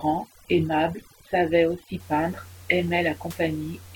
grand, aimable, savait aussi peindre, aimait la compagnie